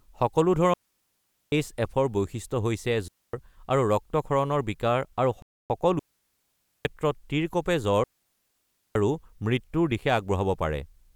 সকলো ধৰণৰ ভিএইচএফৰ বৈশিষ্ট্য হৈছে আৰু ৰক্তক্ষৰণৰ বিকাৰ আৰু সকলোৱেই ক্ষেত্ৰত তীৰকঁপে জ্বৰ, আৰু মৃত্যুৰ দিশে আগবঢ়াব পাৰে।